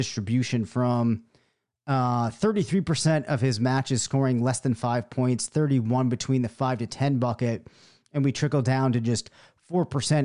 distribution from uh, 33% of his matches scoring less than five points, 31 between the five to 10 bucket, and we trickle down to just 4%